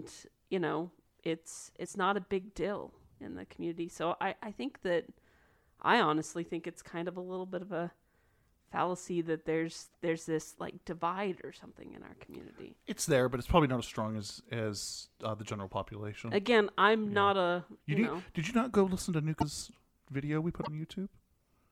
you know it's it's not a big deal in the community. So I, I think that I honestly think it's kind of a little bit of a fallacy that there's there's this like divide or something in our community. It's there, but it's probably not as strong as as uh, the general population. Again, I'm yeah. not a you, you know. Did you not go listen to Nuka's video we put YouTube?